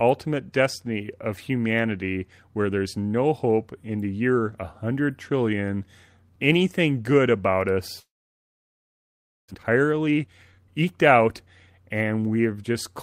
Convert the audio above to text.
ultimate destiny of humanity, where there's no hope in the year 100 trillion. Anything good about us entirely eked out, and we have just